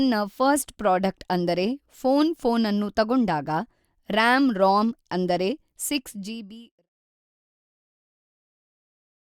ನನ್ನ first product ಅಂದರೆ phone ಫ಼ೋನನ್ನು ತಗೊಂಡಾಗ ರ್‍ಯಾಮ್ ರೋಮ್ ಅಂದರೆ six G B RAM one twenty eight ROM ಇತ್ತು